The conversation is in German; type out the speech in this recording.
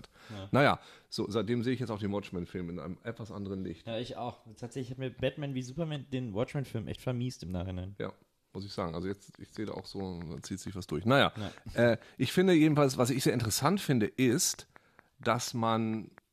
hat. Ja. Naja, so, seitdem sehe ich jetzt auch den Watchmen-Film in einem etwas anderen Licht. Ja, ich auch. Tatsächlich hat mir Batman wie Superman den Watchmen-Film echt vermiest im Nachhinein. Ja muss ich sagen. Also jetzt, ich sehe da auch so, da zieht sich was durch. Naja, äh, ich finde jedenfalls, was ich sehr interessant finde, ist, dass man